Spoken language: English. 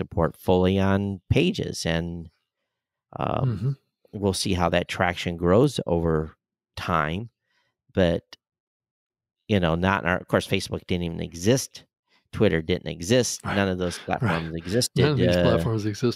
support fully on pages, and um, mm-hmm. we'll see how that traction grows over time, but. You know, not our, of course, Facebook didn't even exist Twitter didn't exist. Right. None of those platforms right. existed. None of these uh, platforms existed